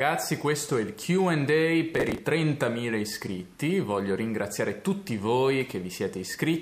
ragazzi questo è il Q&A per i 30.000 iscritti, voglio ringraziare tutti voi che vi siete iscritti